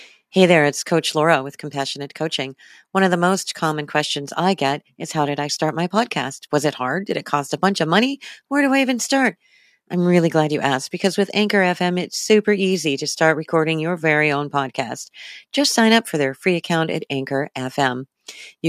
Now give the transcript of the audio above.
Hey there, it's Coach Laura with Compassionate Coaching. One of the most common questions I get is How did I start my podcast? Was it hard? Did it cost a bunch of money? Where do I even start? I'm really glad you asked because with Anchor FM, it's super easy to start recording your very own podcast. Just sign up for their free account at Anchor FM. You